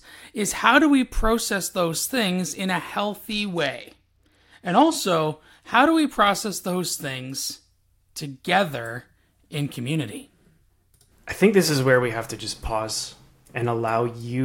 is how do we process those things in a healthy way? And also, how do we process those things together in community? I think this is where we have to just pause and allow you,